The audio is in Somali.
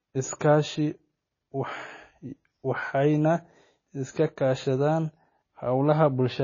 iskaashi waxayna iska kaashadaan hawlaha bulshada.